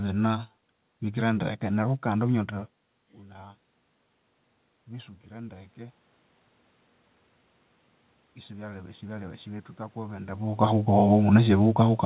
ibinabikire ndeke neryu kandi wuminye wuthi wuna biswikire ndeke isibya isibyathika kwebindi buhuka huka obo wunasi obuhuka huka